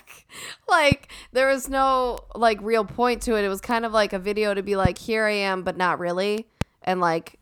like there was no like real point to it. It was kind of like a video to be like, here I am, but not really, and like